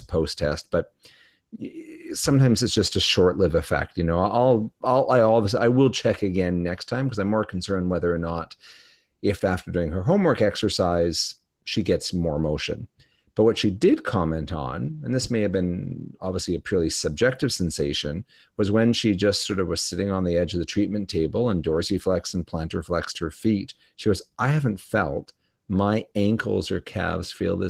post test, but sometimes it's just a short lived effect. You know, I'll, I'll, I always, I will check again next time because I'm more concerned whether or not, if after doing her homework exercise, she gets more motion. But what she did comment on, and this may have been obviously a purely subjective sensation, was when she just sort of was sitting on the edge of the treatment table and dorsiflex and plantar flexed her feet. She goes, I haven't felt my ankles or calves feel this